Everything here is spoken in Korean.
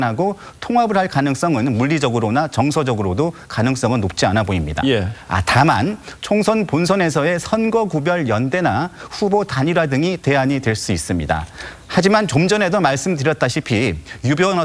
중단하고 통합을 할 가능성은 물리적으로나 정서적으로도 가능성은 높지 않아 보입니다. 예. 아, 다만 총선 본선에서의 선거 구별 연대나 후보 단일화 등이 대안이 될 수 있습니다. 하지만 좀 전에도 말씀드렸다시피 유